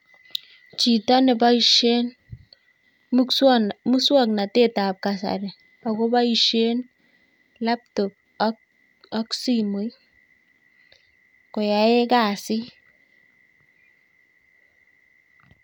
Chito nebaishen muswaknatet Nebo kasari akobaishen labtobbak simoit koyaen kasit